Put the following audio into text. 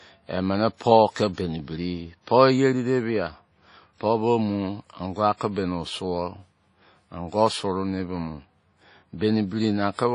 i mini pov ko beni biri yi. Pọụ eyeri de bịa, pọụ bo mu, ango akọ beni o suọ. Angọọ sụrụ ni ebimọ. Be biri nị aki